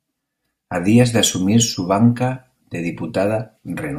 A días de asumir su banca de diputada